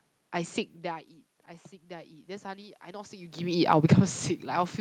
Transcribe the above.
I sick then I eat I sick then I eat then suddenly I not sick you give me eat I will become sick like I will feel